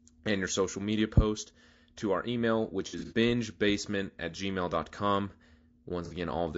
and your social media post to our email, which is bingebasement at gmail.com. Once again, all of